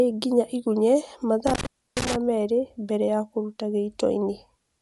nginya ĩgunye mathaa melĩ mbele ya kũruta gĩitoinĩ